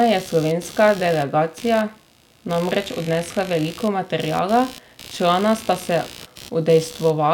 je slovenska delegacija namreč odnesla veliko materiala, člana sta se udejstvovala